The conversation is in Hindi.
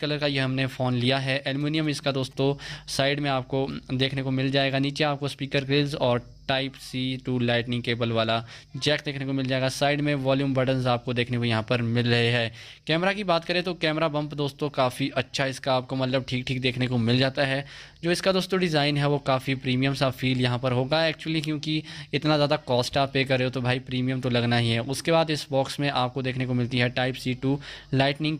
कलर का ये हमने फ़ोन लिया है एलमिनियम इसका दोस्तों साइड में आपको देखने को मिल जाएगा नीचे आपको स्पीकर ग्रिल्स और type C to lightning cable वाला जैक देखने को मिल जाएगा साइड में वॉल्यूम बटन आपको देखने को यहाँ पर मिल रहे हैं कैमरा की बात करें तो कैमरा बम्प दोस्तों काफ़ी अच्छा इसका आपको मतलब ठीक ठीक देखने को मिल जाता है जो इसका दोस्तों डिज़ाइन है वो काफ़ी प्रीमियम सा फील यहाँ पर होगा एक्चुअली क्योंकि इतना ज़्यादा कॉस्ट आप पे कर रहे हो तो भाई प्रीमियम तो लगना ही है उसके बाद इस बॉक्स में आपको देखने को मिलती है टाइप सी टू लाइटनिंग